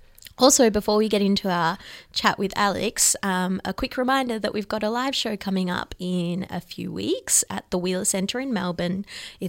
Also, before we get into our chat with Alex, um, a quick reminder that we've got a live show coming up in a few weeks at the Wheeler Centre in Melbourne. It's